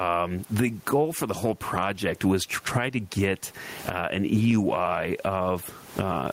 Um, the goal for the whole project was to try to get uh, an EUI of uh,